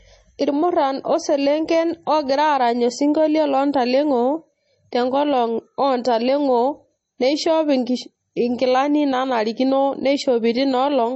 Irmuran, oseelenken ogira arany osinkolio lo ntalengo tenkolong ontalengo . nishop inkilani nanarikino tina olong